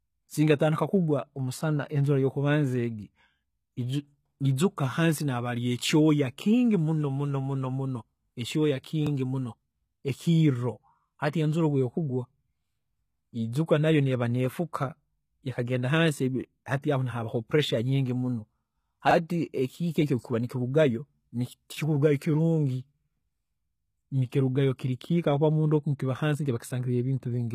singa etandika kugwa omusana enjura yokubanza egi, iju- ijuka hansi nihaba hariyo ekyooya kingi muno muno muno, ekyooya kingi muno ekiirro, hati enjura obu ekugwa ijuka nayo neeba neefuka, ekagenda hansi, hati aho nihabaho pressure nyingi muno, hati ekiika ekikuba nikirugayo, tikikurugayo kilungu, nikirugayo kiri kiika habwokuba munda oku nikiba hansi kisangireyo ebintu bingi